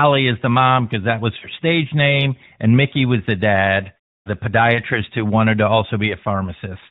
as the mom because that was her stage name, and Mickey was the dad, the podiatrist who wanted to also be a pharmacist